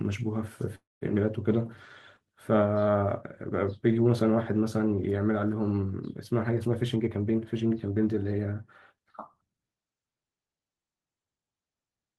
مشبوهه في, في ايميلات وكده ف بيجيبوا مثلا واحد مثلا يعمل عليهم اسمها حاجه اسمها فيشنج كامبين فيشنج كامبين دي اللي هي